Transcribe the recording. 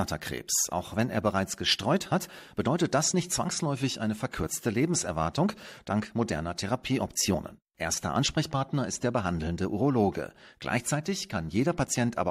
Prostatakrebs. Auch wenn er bereits gestreut hat, bedeutet das nicht zwangsläufig eine verkürzte Lebenserwartung dank moderner Therapieoptionen. Erster Ansprechpartner ist der behandelnde Urologe. Gleichzeitig kann jeder Patient aber